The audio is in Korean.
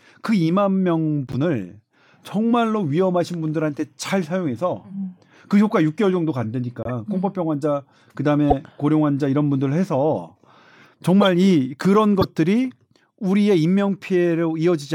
그 2만 명 분을 정말로 위험하신 분들한테 잘 사용해서 그 효과 6개월 정도 간다니까 콩포병 음. 환자 그다음에 고령 환자 이런 분들 해서 정말 이 그런 것들이 우리의 인명 피해로 이어지지